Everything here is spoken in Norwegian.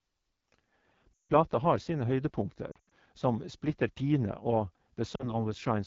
Men plata har sine høydepunkter, som «Splitter pine» og «The Always Shines